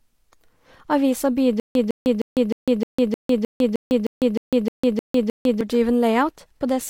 Avisa bidrog overdriven layout, på desse